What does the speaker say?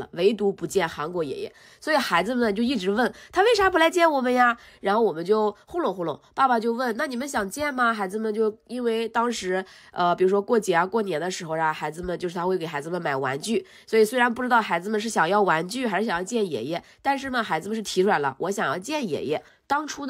了，唯独不见韩国爷爷。所以孩子们就一直问他为啥不来见我们呀？然后我们就糊弄糊弄，爸爸就问那你们想见吗？孩子们就因为当时呃，比如说过节啊、过年的时候呀，孩子们就是他会给孩子们买玩具，所以虽然不知道孩子们是想要玩具还是想要见爷爷，但是呢，孩子们是提出来了，我想要见爷爷。当初